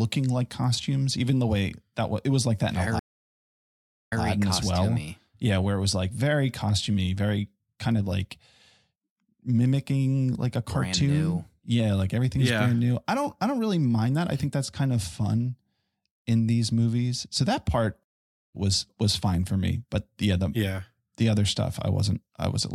looking like costumes. Even the way that was, it was like that in Aladdin as well. Yeah, where it was like very costumey, very kind of like mimicking like a cartoon. Yeah, like everything's yeah. brand new. I don't I don't really mind that. I think that's kind of fun in these movies. So that part was was fine for me, but yeah, the yeah the other stuff I wasn't I was a